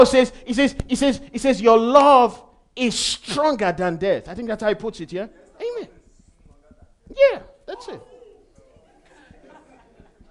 says, it says, it says, it says, your love is stronger than death. I think that's how he puts it, yeah? Amen. Yeah, that's it.